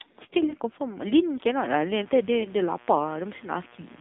still confirm Lin cannot ah Lin nanti dia dia lapar ah nanti dia mesti nasi